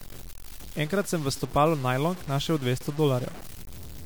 Enkrat sem v stopalu najlonk našel dvesto dolarjev.